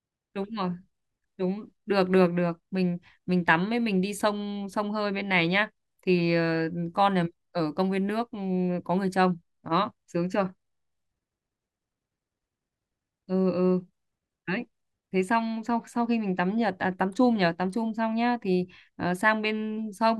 đúng rồi đúng được được được mình mình tắm với mình đi sông sông hơi bên này nhá thì ờ, con nhà ở công viên nước ừ, có người trông đó sướng chưa ừ ừ đấy thế xong sau sau khi mình tắm nhật à, tắm chum nhở tắm chum xong nhá thì ờ, sang bên sông